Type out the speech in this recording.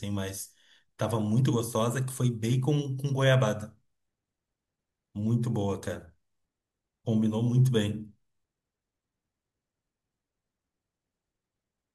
mas tava muito gostosa, que foi bacon com goiabada. Muito boa, cara. Combinou muito bem.